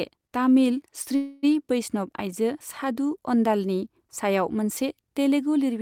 तामिल श्री बैष्णव आइजो सादु अन्डालनि सायाव मोनसे तेलुगु